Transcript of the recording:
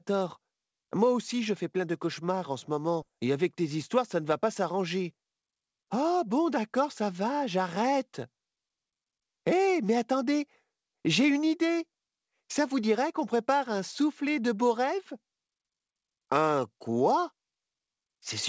tort. Moi aussi, je fais plein de cauchemars en ce moment. Et avec tes histoires, ça ne va pas s'arranger. Oh, bon, d'accord, ça va, j'arrête. Hé, eh, mais attendez, j'ai une idée. Ça vous dirait qu'on prépare un soufflet de beaux rêves Un quoi C'est